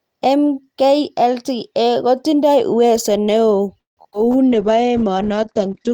Mqlta kotindoi uwezo neo kou nepo emonotok